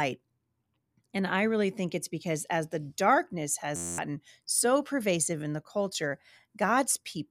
light. And I really think it's because as the darkness has gotten so pervasive in the culture, God's people